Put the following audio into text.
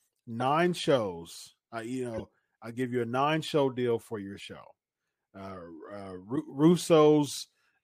nine shows. I you know, I give you a nine show deal for your show. Uh, uh Russo's